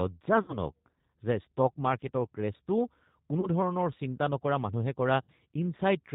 লজ্জাজনক যে ষ্টক মাৰ্কেটৰ ক্ৰেশ্বটো কোনো ধৰণৰ চিন্তা নকৰা মানুহে কৰা ইনছাইড